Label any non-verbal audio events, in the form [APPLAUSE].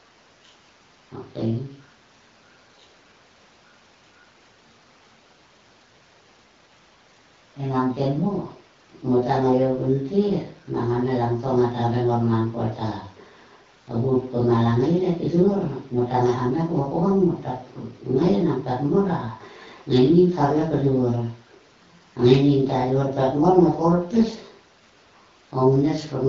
[UNINTELLIGIBLE] enang tenmo ngota ngaigunte, mang a mhel lang to ngat haveng ngor mang ko ta vuut kuo ma langail he tyor. Ngota ngai kam ngai kvokom. Ngota ngai nang pekmor a ngaining ta vle kyor. A ngaining ta yor pekmor ngot koul pis. O ngnes ruk